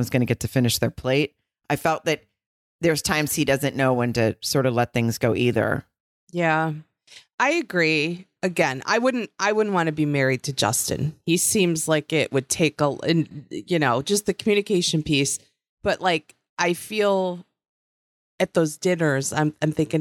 was going to get to finish their plate. I felt that there's times he doesn't know when to sort of let things go either. Yeah. I agree. Again, I wouldn't I wouldn't want to be married to Justin. He seems like it would take a you know, just the communication piece, but like I feel at those dinners I'm I'm thinking